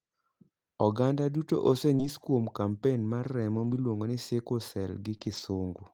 Oganda duto osenyis kuom kampen mar remo miluongo ni sickle cell gi gisungu.